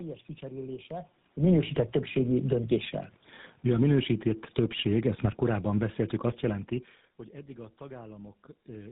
teljes kicserélése, minősített többségi döntéssel. Ugye a minősített többség, ezt már korábban beszéltük, azt jelenti, hogy eddig a tagállamok és